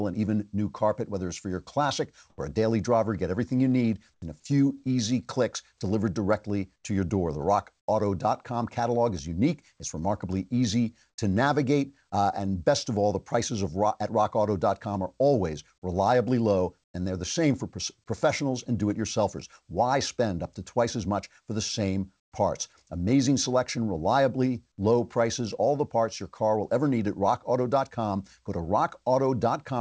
and even new carpet. Whether it's for your classic or a daily driver, get everything you need in a few easy clicks delivered directly to your door. The RockAuto.com catalog is unique. It's remarkably easy to navigate. Uh, and best of all, the prices of at rockauto.com are always reliably low, and they're the same for pro- professionals and do it yourselfers. Why spend up to twice as much for the same parts. Amazing selection, reliably low prices, all the parts your car will ever need at rockauto.com. Go to rockauto.com